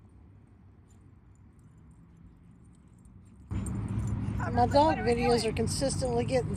My dog videos are consistently getting